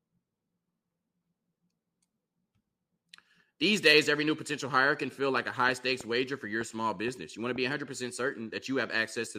These days, every new potential hire can feel like a high stakes wager for your small business. You want to be 100% certain that you have access to